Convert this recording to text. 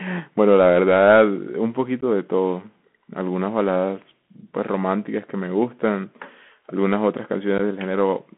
Bueno, la verdad, un poquito de todo. Algunas baladas pues románticas que me gustan, algunas otras canciones del género